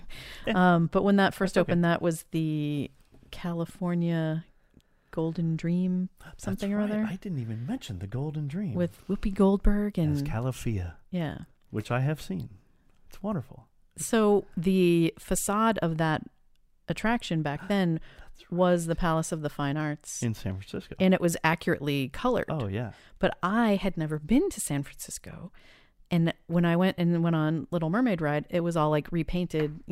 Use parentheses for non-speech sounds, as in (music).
Yeah. Um, but when that first That's opened, okay. that was the California Golden Dream, something or other. I didn't even mention the Golden Dream with Whoopi Goldberg and as Calafia. Yeah, which I have seen. It's wonderful. So the facade of that attraction back (gasps) then right. was the Palace of the Fine Arts in San Francisco, and it was accurately colored. Oh yeah. But I had never been to San Francisco, and when I went and went on Little Mermaid ride, it was all like repainted,